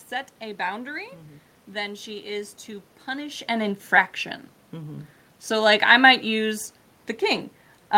set a boundary mm-hmm. than she is to punish an infraction. Mm-hmm. So, like, I might use the King